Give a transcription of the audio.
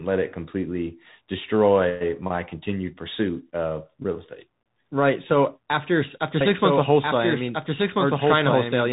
let it completely destroy my continued pursuit of real estate. Right. So after after six months of wholesaling, I mean, or trying to wholesale, you